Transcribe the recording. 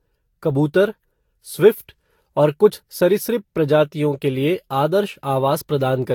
कबूतर, स्विफ़्ट और कुछ सरीसृप प्रजातियों के लिए आदर्श आवास प्रदान